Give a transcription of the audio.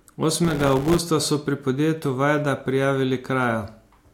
Osmega avgusta so pri podjetju Vajda prijavili krajo.